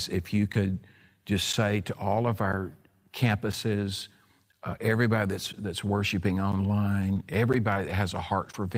if you could just say to all of our campuses, uh, everybody that's, that's worshiping online, everybody that has a heart for